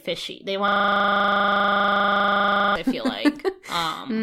fishy. They want I feel like um,